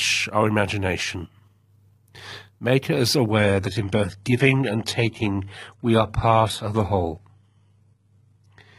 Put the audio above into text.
our imagination. Make us aware that in both giving and taking, we are part of the whole.